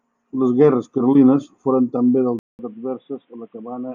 Les guerres carlines foren també del tot adverses a la cabana